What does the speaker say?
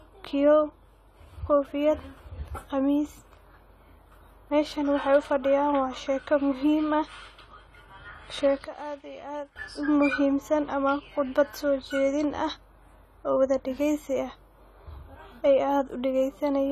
kiyo, kofiyad qamis, meshan waxay ufadhiyan waa sheka muhim ah, sheka aad iyo aad umuhimsan oo qudbad soo jedin ah oo wada dhageysi ah ay aad udageysanayan